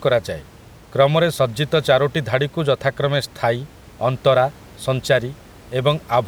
କରାଯାଏ, କ୍ରମରେ ସଜ୍ଜିତ ଚାରୋଟି ଧାଡ଼ିକୁ ଯଥାକ୍ରମେ ସ୍ଥାୟୀ, ଅନ୍ତରା, ସଞ୍ଚାରୀ ଏବଂ